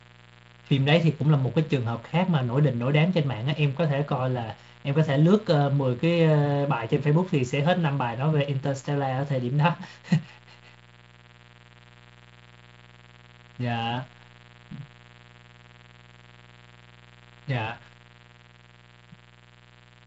phim đấy thì cũng là một cái trường hợp khác mà nổi đình nổi đám trên mạng á em có thể coi là em có thể lướt ờ, 10 cái ờ, bài trên Facebook thì sẽ hết 5 bài nói về Interstellar ở thời điểm đó dạ dạ